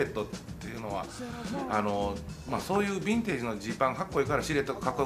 エットっていうのはあの、まあ、そういうヴィンテージのジーパンかっこいいからシルエットがかっこよ